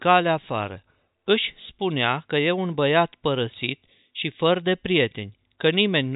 calea afară. Își spunea că e un băiat părăsit și fără de prieteni, că nimeni